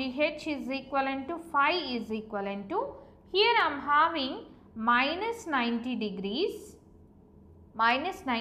GH is equivalent to phi is equivalent to here I am having minus 90 degrees minus